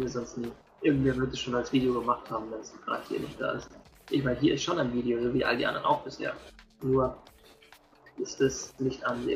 wir sonst nicht irgendwer wird es schon als Video gemacht haben, wenn es gerade hier nicht da ist. Ich meine, hier ist schon ein Video, so wie all die anderen auch bisher. Nur ist es nicht